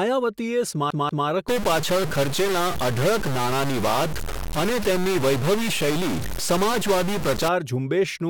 માયાવતીએ સ્મારકો પાછળ ખર્ચેલાં અઢળક નાણાંની વાત, અને તેમની વૈભવી શૈલી સમાજવાદી પ્રચાર ઝુંબેશનું